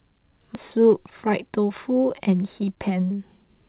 Soup Fried Tofu and Hee Pan